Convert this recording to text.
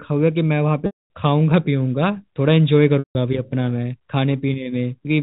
हुआ कि मैं वहां पे खाऊंगा पीऊंगा थोड़ा एंजॉय करूंगा अभी अपना मैं खाने पीने में क्योंकि